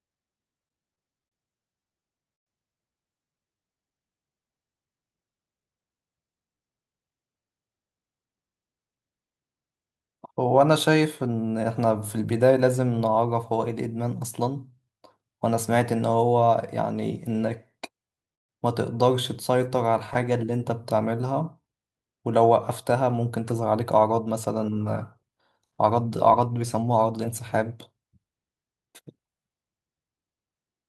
هو انا شايف ان احنا في البداية لازم نعرف هو ايه الادمان اصلا وانا سمعت ان هو يعني انك ما تقدرش تسيطر على الحاجة اللي انت بتعملها ولو وقفتها ممكن تظهر عليك أعراض مثلا أعراض أعراض بيسموها أعراض الانسحاب